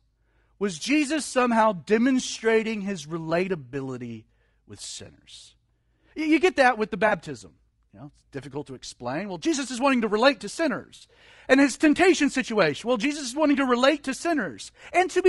was Jesus somehow demonstrating his relatability with sinners. You get that with the baptism. You know, it's difficult to explain. Well, Jesus is wanting to relate to sinners. And his temptation situation, well, Jesus is wanting to relate to sinners. And to be